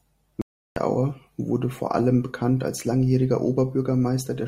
Weidauer wurde vor allem bekannt als langjähriger Oberbürgermeister der